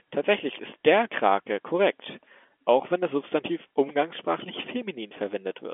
Tatsächlich ist der Krake korrekt, auch wenn das Substantiv umgangssprachlich feminin verwendet